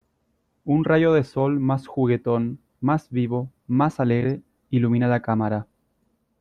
un rayo de sol más juguetón, más vivo , más alegre , ilumina la cámara ,